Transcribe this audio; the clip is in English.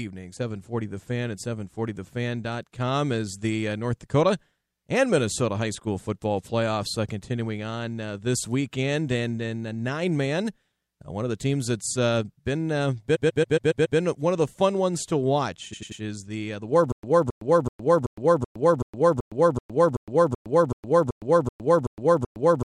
evening, 740 The Fan at 740thefan.com as the uh, North Dakota and Minnesota high school football playoffs uh, continuing on uh, this weekend and in a nine man. Uh, one of the teams that's uh, been uh, been one of the fun ones to watch is the uh, the Warbirds